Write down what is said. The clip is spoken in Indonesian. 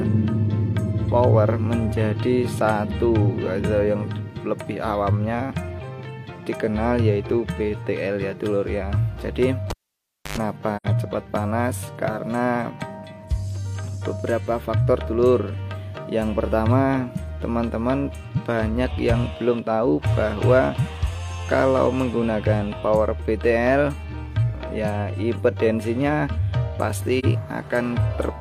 power menjadi satu ya, yang lebih awamnya dikenal yaitu BTL ya dulur ya jadi kenapa cepat panas karena beberapa faktor dulur yang pertama teman-teman banyak yang belum tahu bahwa kalau menggunakan power BTL ya impedansinya pasti akan